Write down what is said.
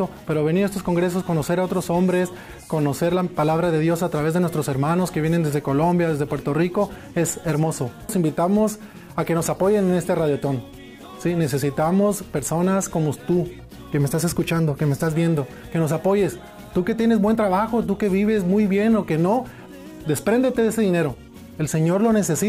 pero venir a estos congresos, conocer a otros hombres, conocer la palabra de Dios a través de nuestros hermanos que vienen desde Colombia, desde Puerto Rico, es hermoso. Los invitamos a que nos apoyen en este radiotón. ¿sí? Necesitamos personas como tú, que me estás escuchando, que me estás viendo, que nos apoyes. Tú que tienes buen trabajo, tú que vives muy bien o que no, despréndete de ese dinero. El Señor lo necesita